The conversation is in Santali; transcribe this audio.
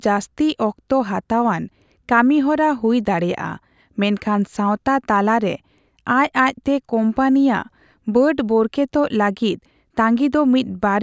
ᱡᱟᱹᱥᱛᱤ ᱚᱠᱛᱚ ᱦᱟᱛᱟᱣᱟᱱ ᱠᱟᱹᱢᱤ ᱦᱚᱨᱟ ᱦᱩᱭ ᱫᱟᱲᱮᱭᱟᱜᱼᱟ, ᱢᱮᱱᱠᱷᱟᱱ ᱥᱟᱣᱛᱟ ᱛᱟᱱᱟᱞᱟ ᱨᱮ ᱟᱡᱼᱟᱡ ᱛᱮ ᱠᱚᱢᱯᱟᱱᱤᱭᱟᱜ ᱵᱟᱹᱰ ᱵᱳᱨᱠᱮᱛᱚᱜ ᱞᱟᱹᱜᱤᱫ ᱛᱟᱺᱜᱤ ᱫᱚ ᱢᱤᱫ ᱵᱟᱹᱲᱤᱡ